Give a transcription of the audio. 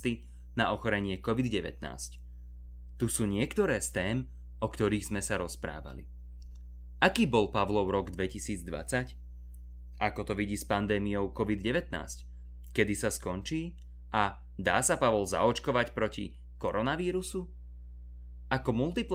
na ochorenie COVID-19. Tu sú niektoré z tém, o ktorých sme sa rozprávali. Aký bol Pavlov rok 2020? Ako to vidí s pandémiou COVID-19? Kedy sa skončí? A dá sa Pavol zaočkovať proti koronavírusu? Ako Multiplex